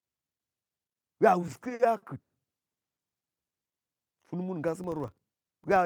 gha wùs ke gha kɨt. Teni mun ngas mwa ɗo ɗa. Gha